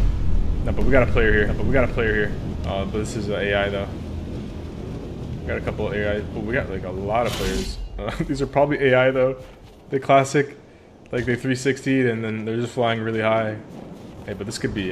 No, but we got a player here. Uh, but this is AI though. We got a couple of AI, but we got like a lot of players. Uh, these are probably AI though. The classic, like they 360 and then they're just flying really high. Hey, but this could be